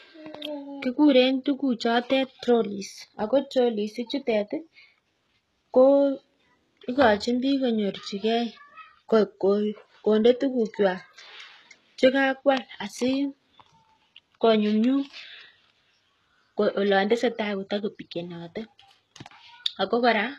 Kikuree tuguk chotok (trolleys) ako ikochin bik kondee tuguk kwak che kakwal asikonyunyum olatesetai kwalishek